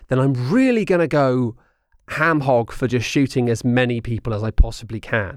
then I'm really going to go ham hog for just shooting as many people as I possibly can